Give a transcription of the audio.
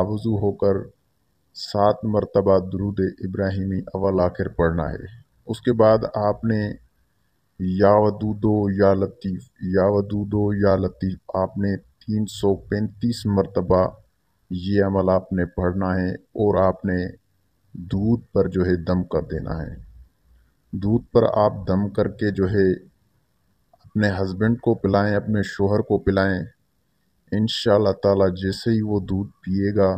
बावजू होकर सात मरतबा दरूद इब्राहिमी अवल आखिर पढ़ना है उसके बाद आपने या वदूदो या लतीफ़ या वदूदो या लतीफ़ आपने तीन सौ पैंतीस मरतबा ये अमल आपने पढ़ना है और आपने दूध पर जो है दम कर देना है दूध पर आप दम करके जो है अपने हस्बैंड को पिलाएं अपने शोहर को पिलाएं इन ताला जैसे ही वो दूध पिएगा